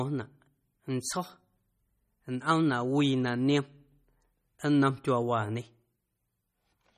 nntsjo̱, nꞌoom na wii na niom nnom tyuaawaañe.